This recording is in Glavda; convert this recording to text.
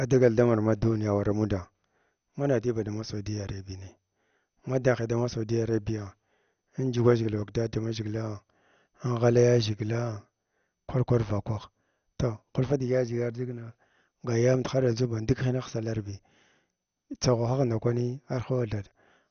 adagal damur maduniya awaran mmda mana dai ba dama sandiya yarabb man danhi dama saudiyna yarabbiya andʒugara ʒnalgila vak dada haʒhigilah an ghala yaʒhigila kwar kwar vakwah toh hulfu digi adʒigar adʒigng ga yand haryandʒu mba dunk hineha salarbi tsaghwahan da kwani arhuɓa bathad